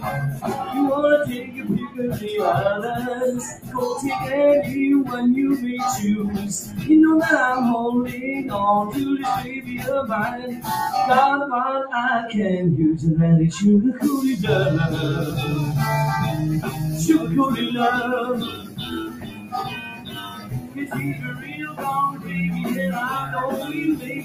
daddy sugar coolie love Sugar Cause he's a real